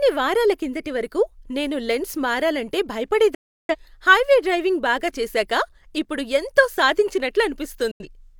వారాల కిందటి వరకు, నేను లేన్స్ మారాలంటే భయపడేదాన్ని, హైవే డ్రైవింగ్ బాగా చేసాక ఇప్పుడు ఎంతో సాధించినట్లు అనిపిస్తుంది!